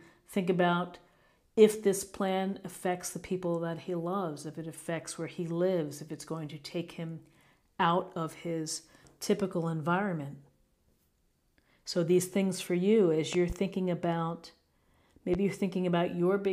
think about if this plan affects the people that he loves, if it affects where he lives, if it's going to take him out of his typical environment. So, these things for you as you're thinking about maybe you're thinking about your big